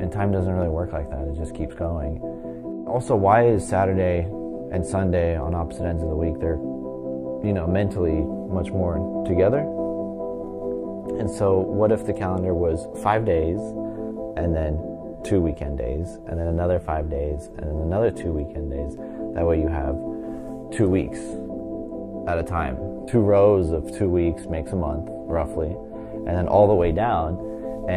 time doesn't really work like that it just keeps going also why is saturday and sunday on opposite ends of the week they're you know mentally much more together and so what if the calendar was five days and then two weekend days, and then another five days, and then another two weekend days. That way you have two weeks at a time. Two rows of two weeks makes a month, roughly, and then all the way down.